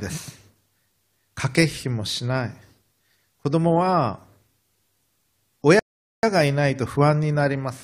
です駆け引きもしない子供は親がいないと不安になります